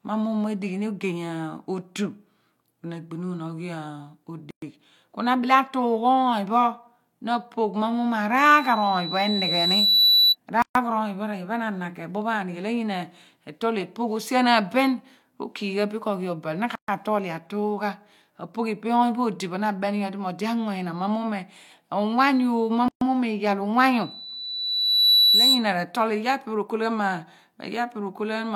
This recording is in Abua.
Mo mu mo edighi ogey otu ku gbi nun oghi odigh kuna bile atugha oony pho na pogh mo mem mo araghara oony pho enighe ni araghara oony pho ri phen ana ke bophaniiyal anyina etol epogh rosianaan bin ro kiil ghan bin ko ghi obal na ka toli atugha apog ipe oony pho odi bo na beni nyodi mo odi ango yina mo mu mo uwanyn mo mu mo iyal uwanyu iyal angana retol iya pho epe pho retol ghan ma iya phe epe pho rohol